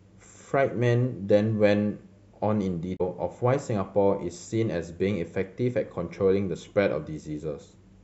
Friedman then went on in detail of why Singapore is seen as being effective at controlling the spread of diseases